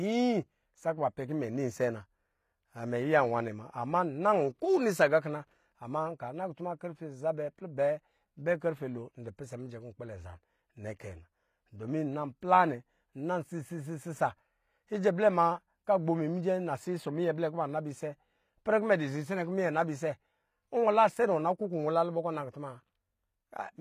dii sakɔ banpɛ kɔ mɛ nin sɛ na, mɛnyiya nwa nɛ muna ama mɛnnan kowinisa gaku na ama nka nakutuma kan fe zabɛ plɔ abɛ, bɛ karfe lo ndo pisɛ mijɛ kɔ nkpɛlɛ zan nɛ kɛɛ na dumi nnan plaa nɛ nnan isisisi sa ijɛ blɛ ma kɔ agbo mɛ miji ɔsɔ minyɛ kɔ ba naba isa ipɛrɛ kɔ imɛ dɔ za isɛ sakɔ iba dɔ naba isa nwala asɛ nɛ wɔ na kuku lubɔ kɔ ɔna kutuma kai